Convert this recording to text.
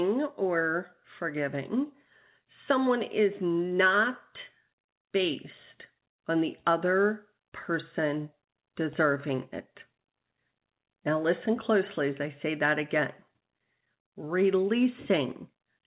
or forgiving someone is not based on the other person deserving it. Now, listen closely as I say that again. Releasing